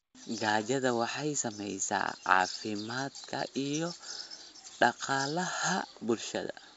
Gaajada waxay saamaysaa caafimaadka iyo dhaqaalaha bulshada.